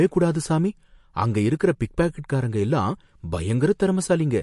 கூடாது சாமி, அங்க இருக்குற பிக் பாக்கெட்காரங்க எல்லாம் பயங்கர திறமைசாலிங்க